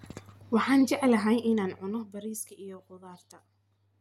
Waxaan jeclahay in aan cuno bariiska iyo khudaarta.